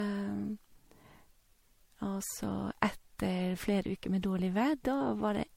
Og så etter flere uker med dårlig vær, da var det